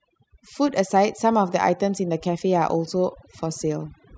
food aside some of the items in the cafe are also for sale